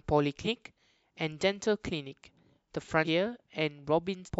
Polyclinic and Dental Clinic the Frontier and Robinson